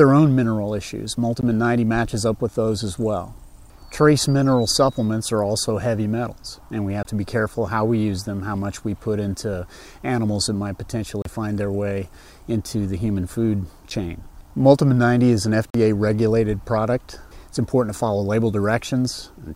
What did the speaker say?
their own mineral issues. Multimin 90 matches up with those as well. Trace mineral supplements are also heavy metals, and we have to be careful how we use them, how much we put into animals that might potentially find their way into the human food chain. Multimin 90 is an FDA regulated product. It's important to follow label directions in